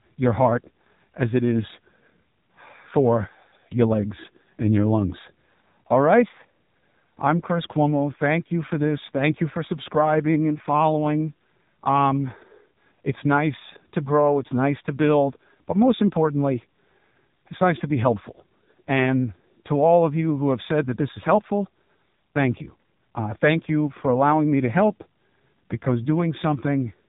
your heart, as it is for your legs and your lungs. All right? I'm Chris Cuomo. Thank you for this. Thank you for subscribing and following. Um, it's nice to grow, it's nice to build, but most importantly, it's nice to be helpful. And to all of you who have said that this is helpful, thank you. Uh, thank you for allowing me to help because doing something